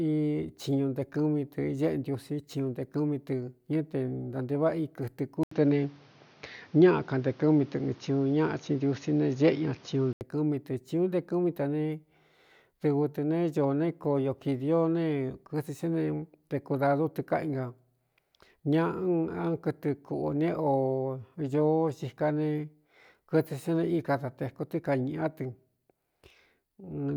chiñu nte kɨ́mi tɨ iñéꞌe ntiusí chiñun nte kú́mí tɨ ñá te ntanteváꞌa i kɨtɨ kúitɨ ne ñáꞌa kante kɨ́mí tɨ chiñu ñaꞌa chin ntiusí ne ñéꞌe ña chiñu nte kɨ́mi tɨ ci ūn nte kɨmin tā ne dɨvɨ tɨ ne ñoo nē kooio kīdio nee kɨte sá ne tekudādú tɨ káꞌi nga ñaꞌ án kɨtɨ kuꞌū ne o ñoo xika ne kɨtɨ sá ne i kada tēku tɨ́ kañīꞌá tɨ